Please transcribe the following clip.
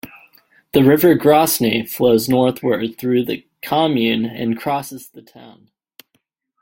The river Grosne flows northward through the commune and crosses the town.